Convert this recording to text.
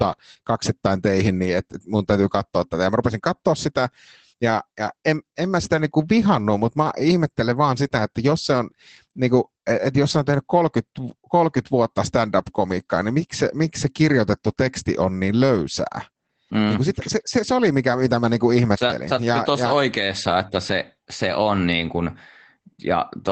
kaksittain teihin, niin että mun täytyy katsoa tätä. Ja mä rupesin katsoa sitä, ja, ja en, en mä sitä niinku vihannut, mutta mä ihmettelen vaan sitä, että jos se on, niinku, e, että jos se on tehnyt 30, 30 vuotta stand-up-komiikkaa, niin miksi se, miksi se kirjoitettu teksti on niin löysää? Mm. Niin sit, se, se, se oli mikä, mitä mä niinku ihmettelin. Sä, sä ja, tuossa ja... oikeassa, että se, se on niin kuin, ja